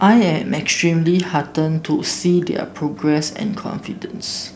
I am extremely heartened to see their progress and confidence